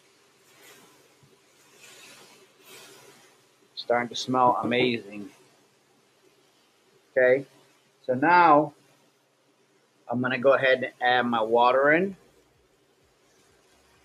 Starting to smell amazing. Okay, so now I'm gonna go ahead and add my water in.